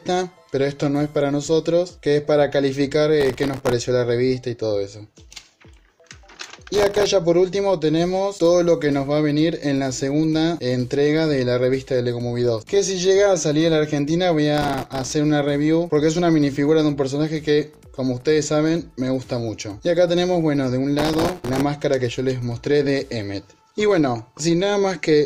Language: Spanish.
pero esto no es para nosotros, que es para calificar eh, qué nos pareció la revista y todo eso. Y acá ya por último tenemos todo lo que nos va a venir en la segunda entrega de la revista de Lego Movie 2. Que si llega a salir a la Argentina voy a hacer una review porque es una minifigura de un personaje que como ustedes saben me gusta mucho. Y acá tenemos bueno de un lado la máscara que yo les mostré de Emmet. Y bueno, sin nada más que